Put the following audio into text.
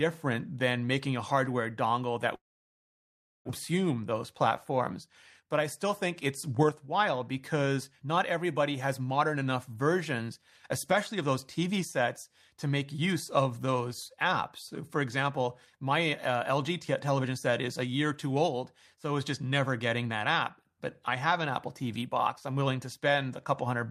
different than making a hardware dongle that subsume those platforms. But I still think it's worthwhile because not everybody has modern enough versions, especially of those TV sets, to make use of those apps. For example, my uh, LG t- television set is a year too old, so it's just never getting that app but I have an Apple TV box. I'm willing to spend a couple hundred